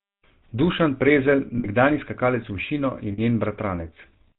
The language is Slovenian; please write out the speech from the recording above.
Dušan Prezelj, nekdanji skakalec v višino, je njen bratranec.